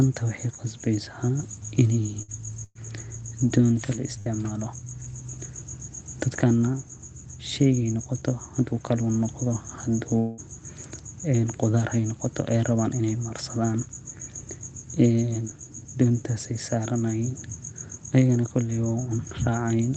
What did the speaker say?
danta waxay qasbeysa inay wadoyin kale laisticmalo, dadkana unay nogote haday qudar nogoto inay marsadaan, een dontas ayay saranayan iyaguna koley way racayaan,